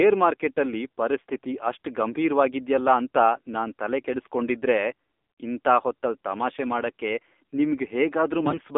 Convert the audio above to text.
share ಮಾರ್ಕೆಟ್ಟಲ್ಲಿ ಪರಿಸ್ಥಿತಿ ಅಷ್ಟ್ ಗಂಭೀರ್ವಾಗಿದ್ಯಲ್ಲ ಅಂತ ನಾನ್ ತಲೆಕೆಡುಸ್ಕೊಂಡಿದ್ರೆ ಇಂಥ ಹೊತ್ತಲ್ಲ್ ತಮಾಷೆ ಮಾಡಕ್ಕೆ ನಿಮ್ಗ್ ಹೇಗಾದ್ರೂ ಮನ್ಸ್